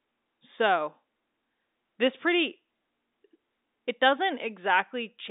So, this pretty it doesn't exactly